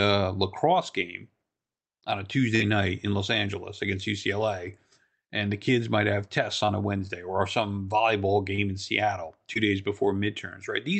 a lacrosse game on a Tuesday night in Los Angeles against UCLA and the kids might have tests on a Wednesday or some volleyball game in Seattle two days before midterms, right? These